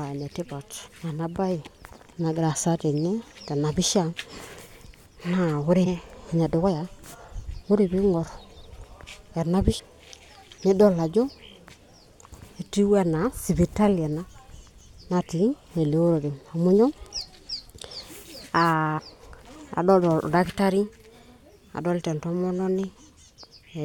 enetipat ena baye nagira aasa tene tenapisha, naa ore enedukuya ore piing'orr ena pisha nidol ajo etiu enaa sipitali ena natii ele orere amu nyoo?uh, adolta oldakitari adolta entomononi